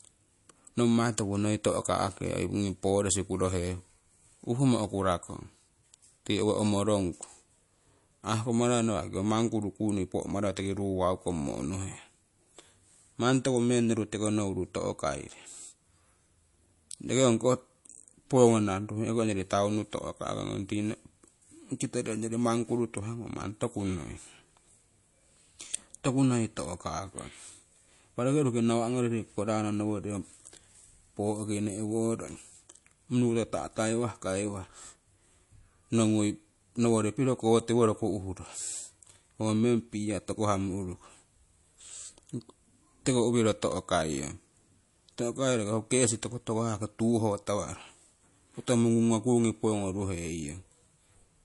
nommai toku noi to'kake police kurohemmo. Uhumo okurakong tii owo ommorongku ahkumarai nawa' roki hoko manguruko kuuni po'marai tiki ruwaukommo unuhenong mani toku noru mero to'kaire roki ongkoh poongonang ruheeku ong yori taunu to'ka'kong kitori ongyori manguru tuhahgnung manni toku noii toku noii to'ka'kong. Impah roki orukii nawa' ong riiku hoko ranno nowori riku poo'ki ne'worong munukoto tahtaiwah kaiwah nowori piro koti woroku ho meng beer tookohamo uuruku tiko uwiro to'kaiyong to'kaiyo hoko gas tokotokohah tuhotawaro koto mungungo kuungi poongo ruheiyong.